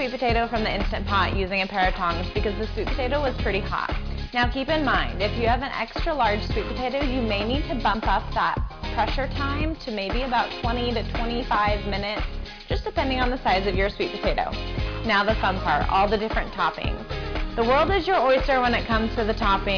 potato from the Instant Pot using a pair of tongs because the sweet potato was pretty hot. Now keep in mind, if you have an extra large sweet potato, you may need to bump up that pressure time to maybe about 20 to 25 minutes, just depending on the size of your sweet potato. Now the fun part, all the different toppings. The world is your oyster when it comes to the toppings.